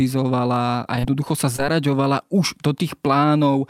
byrokratizovala a jednoducho sa zaraďovala už do tých plánov